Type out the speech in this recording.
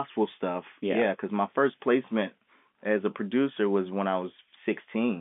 gospel stuff. Yeah. Because yeah, my first placement as a producer was when I was 16.